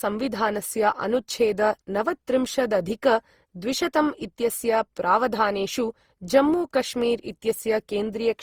संविधानस्य अनुच्छेद नवत्रिंशदधिक द्विशतं इत्यस्य प्रावधानेषु, जम्मू कश्मीर् इत्यस्य